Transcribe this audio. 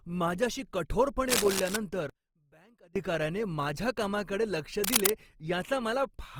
माझ्याशी कठोरपणे बोलल्यानंतर बँक अधिकाऱ्याने माझ्या कामाकडे लक्ष दिले याचा मला फार